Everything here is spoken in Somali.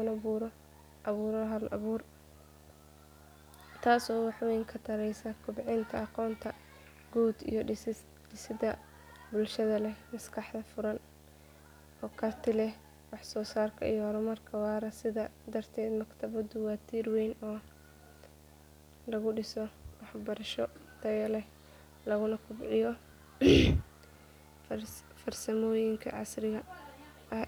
abuuro hal abuur taasoo wax weyn ka taraysa kobcinta aqoonta guud iyo dhisidda bulshada leh maskax furan oo karti u leh wax soo saar iyo horumar waara sidaas darteed maktabaddu waa tiir weyn oo lagu dhiso waxbarasho tayo leh laguna kobciyo farsamooyinka casriga ah